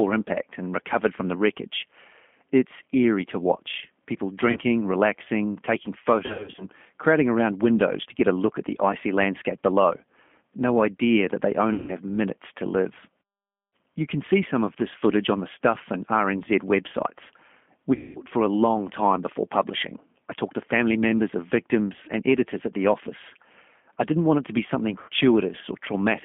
impact and recovered from the wreckage. It's eerie to watch people drinking, relaxing, taking photos, and crowding around windows to get a look at the icy landscape below. No idea that they only have minutes to live. You can see some of this footage on the Stuff and RNZ websites. We for a long time before publishing, I talked to family members of victims and editors at the office. I didn't want it to be something gratuitous or traumatic.